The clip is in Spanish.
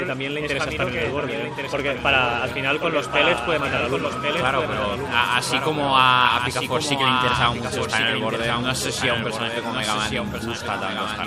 es Jamiro que también le interesa estar en el borde, ¿eh? porque para al final con los pellets puede matar a Luma. Claro, pero así como a, a Picafort sí que le interesaba mucho estar en el borde, no sé si a un personaje como Mega Man